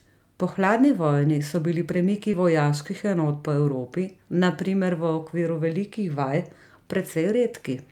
Po hladni vojni so bili premiki vojaških enot po Evropi, na primer v okviru velikih vaj, precej redki.